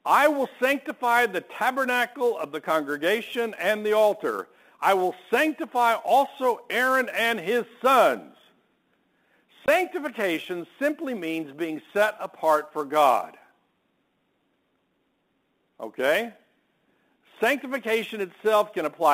I will sanctify the tabernacle of the congregation and the altar. I will sanctify also Aaron and his sons. Sanctification simply means being set apart for God. Okay? Sanctification itself can apply